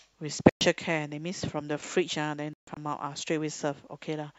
with special care that means from the fridge ah then they come out ah straight away serve okay lah